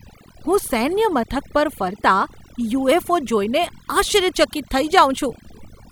હું સૈન્ય મથક પર ફરતા યુ.એફ.ઓ. જોઈને આશ્ચર્યચકિત થઈ જાઉં છું.